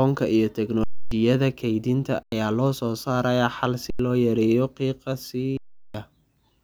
iyo tignoolajiyada kaydinta ayaa loo soo saaray xal si loo yareeyo qiiqa sii